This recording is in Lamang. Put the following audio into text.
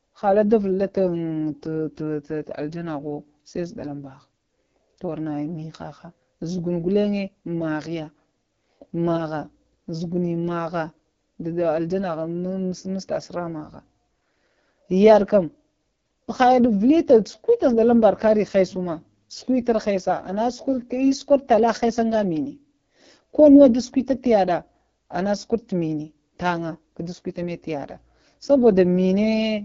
Ha laɗavoɗata tu aljanavuwo sai zaɗanŋbaha, tawara nayin maha ha, zu ghŋ ghulaŋye, mahaya, maha zugung gwaŋya, mahaye dada aljanaha ŋ sara maɗa, yaɗakaŋ, hayaɗa cukwal ta karaya zaɗaluŋbaɗo kara hashe ma, ana sukuɗe tala, hashe anga minə, konuwə da sukwəta to yaɗa anasuɗe to mənə taŋa kadu sukwə to yada ana saboda minə,